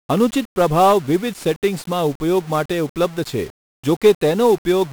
અનુચિત પ્રભાવ વિવિધ સેટિંગ્સમાં ઉપયોગ માટે ઉપલબ્ધ છે, જો કે તેનો ઉપયોગ